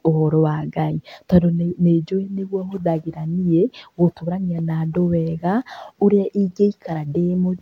ũhoro wa Ngai, tondũ nĩ, nĩnjũĩ nĩguo hũthagĩra niĩ, gũtũrania na andũ wega, ũrĩa ingĩikara ndĩ